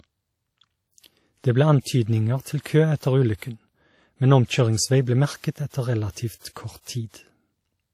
Det ble antydninger til kø etter ulykken, men omkjøringsvei ble merket etter relativt kort tid.